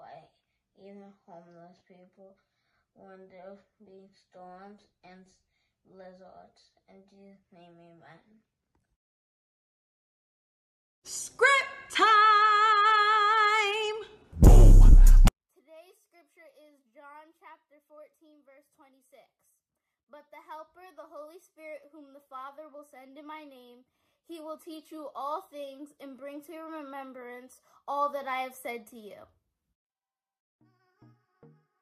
even homeless people, when there's been storms and lizards. and Jesus' name, amen. Script time! Today's scripture is John chapter 14, verse 26. But the Helper, the Holy Spirit, whom the Father will send in my name, he will teach you all things and bring to your remembrance all that I have said to you.